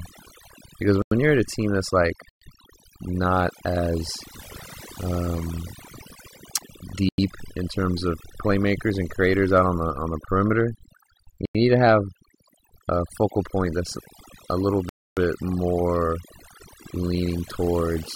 Because when you're at a team that's like not as um, deep in terms of playmakers and creators out on the on the perimeter, you need to have a focal point that's a little bit more leaning towards